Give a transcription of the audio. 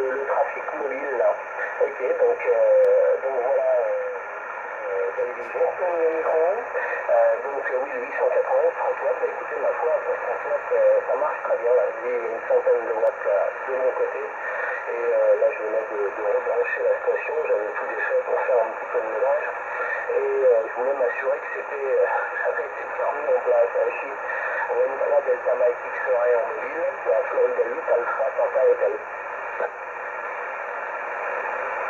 le, trafic mobile. Là. Ok, donc, euh, donc voilà, David maintenant le micro. donc oui, 880, 30 watts, écoutez, ma foi, 30 watts, ça marche très bien. Là. j'ai une centaine de watts de mon côté. Et là, je venais de, de rebrancher la station, j'avais tout défait pour faire un petit peu de mélange. Et je voulais m'assurer que c'était, ça avait été fermé en place. Hein,